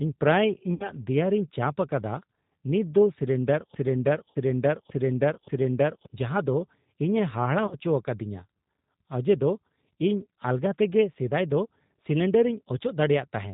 ᱤᱧ ᱯᱨᱟᱭ ᱤᱧᱟᱹᱜ ᱫᱮᱭᱟᱨᱮᱧ ᱪᱟᱯ ᱟᱠᱟᱫᱟ ,ᱱᱤᱛᱫᱚ ᱡᱟᱦᱟᱸᱫᱚ ᱤᱧᱮ ᱦᱟᱦᱟᱲᱟᱜ ᱦᱚᱪᱚ ᱟᱠᱟᱫᱤᱧᱟᱹ ᱚᱡᱮᱫᱚ ᱤᱧ ᱟᱞᱜᱟᱛᱮᱜᱮ ᱥᱮᱫᱟᱭ ᱫᱚ ᱥᱤᱞᱤᱱᱰᱟᱨᱤᱧ ᱚᱪᱚᱜ ᱫᱟᱲᱮᱭᱟᱜ ᱛᱟᱦᱮᱫ